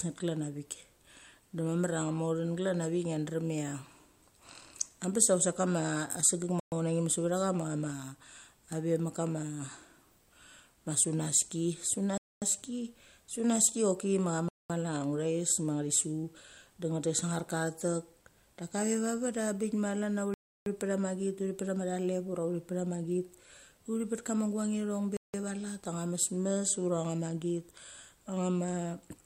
nget klan a vik. De mamar a ngmo ngthen klan a vik ngia drem cha am bes a chusek kama segek ma unecha nem sevechan machama a ve mek kama sunaski, sunaski sunaski choki ma chamala nguhes ma ngthi su de ngthi sangar ka thetek. Daka the ve vavet ava bik ma chlan cha uthi pet ama git uthipetama thalep ura uthi amagit. Uthi pat kama guang ithtong pe valet a cha mesmes ura chama git a chama.